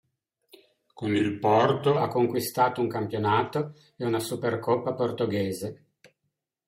Con il Porto ha conquistato un campionato e una Supercoppa portoghese.